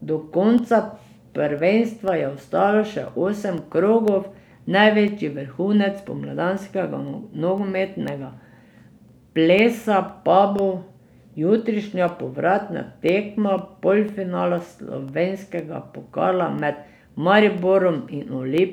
Do konca prvenstva je ostalo še osem krogov, največji vrhunec spomladanskega nogometnega plesa pa bo jutrišnja povratna tekma polfinala slovenskega pokala med Mariborom in Olimpijo